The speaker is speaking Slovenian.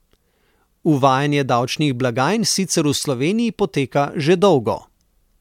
Uvajanje davčnih blagajn sicer v Sloveniji poteka že dolgo.